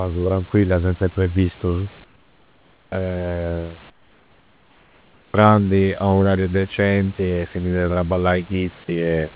narausu tranquilla senza imprevistusu. Prandi a u orariu deccenti e fini de trabballai chizzi e